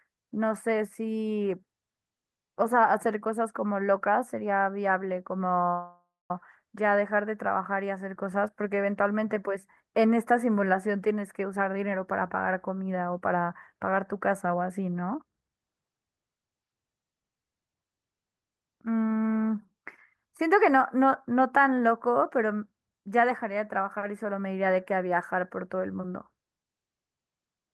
no sé si, o sea, hacer cosas como locas sería viable, como ya dejar de trabajar y hacer cosas, porque eventualmente, pues, en esta simulación tienes que usar dinero para pagar comida o para pagar tu casa o así, ¿no? Mm. Siento que no, no, no tan loco, pero ya dejaría de trabajar y solo me iría de que a viajar por todo el mundo.